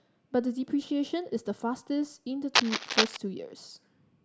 but the depreciation is the fastest in the two first two years